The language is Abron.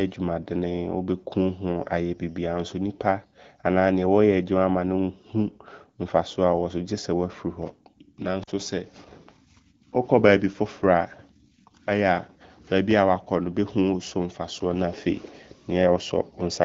adwumadene. Wobɛku wo ho ayɛ bibiaa. Nso nnipa anaa neɛ wɔɔyɛ adwuma ama no nhu mfasoɔ ɛwɔ so gye sɛ wafiri hɔ. Nanso sɛ wokɔ baabi foforɔ a ayɛ a baabi wakɔ no ayɛ a bɛhu wo so mfasoɔ. Na afei neɛ ɛwɔ sɛ wo nsa